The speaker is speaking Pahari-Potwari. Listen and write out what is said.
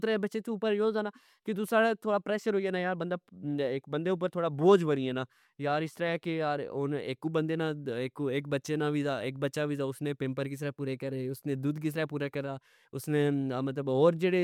ترہ بچے تو اپر گیو نا تہ تساں تہ تھوڑا پریشر ہوئی جانا .یار اک بندے اپر تھوڑا بوجھ بنی جانا یار اس طرع آکہ ین اک بندے نا اک بچا وی سا اس نے پیمپر کسرہ پورے کرے .اس نے دود کسرہ پورے کرے اسنے مطلب ہور جیڑے